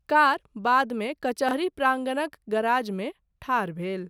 Car बादमे कचहरी प्राङ्गणक गराजमे ठाढ़ भेटल।